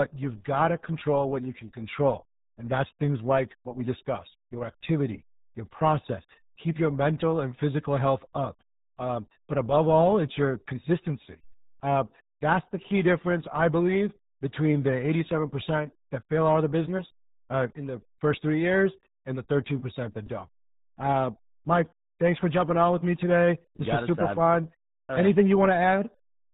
you've got to control what you can control. And that's things like what we discussed your activity, your process, keep your mental and physical health up. Um, but above all, it's your consistency. Uh, that's the key difference, I believe, between the 87% that fail out of the business uh, in the first three years and the 13% that don't. Uh, Mike, thanks for jumping on with me today. This was super sad. fun. Oh, Anything yeah. you want to add?